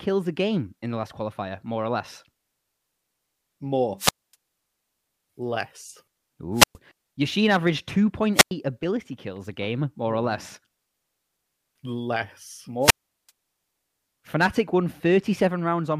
kills a game in the last qualifier, more or less. More. Less. Ooh. Yashin averaged 2.8 ability kills a game, more or less. Less. More. Fnatic won 37 rounds on